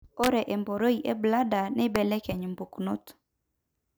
ore emborei embladda neibelekeny matokeo